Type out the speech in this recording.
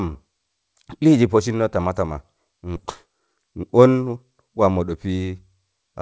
lịịjị pọ sịnnọ tama tama in on waamọ ɗopi